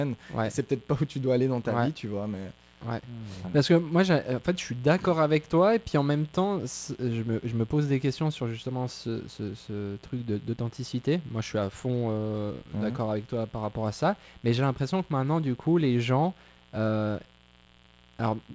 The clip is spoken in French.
C'est peut-être pas où tu dois aller dans ta vie, tu vois. Mais hmm. Parce que moi, en fait, je suis d'accord avec toi. Et puis en même temps, je me, pose des questions sur justement ce, truc d'authenticité. Moi, je suis à fond euh, d'accord avec toi par rapport à ça. Mais j'ai l'impression que maintenant, du coup, les gens. Euh, alors,